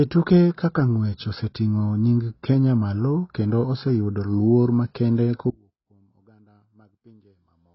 tuke kaka ng'uech oseting'o nying' kenya malo kendo oseyudo luor makende kowuok mamoko.